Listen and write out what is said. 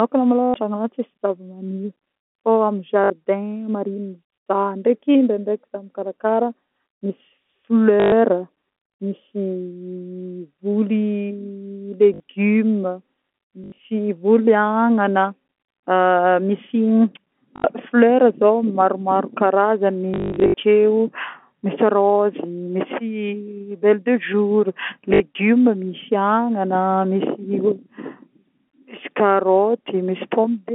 manôkagna malôha an-tragnona tsisy zava-maniry fô amin'ny jardin marigny zah ndreky ndraindraiky zah mikarakara: misy fleur, misy vôly légumes, misy vôly agnana; misy fleur zô maromaro karazany izy akeo misy rôzy, misy belle de jour; légumes misy agnana, misy o misy karôty, misy pomme de